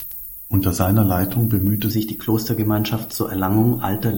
Unter seiner Leitung bemühte sich die Klostergemeinschaft zur Erlangung alter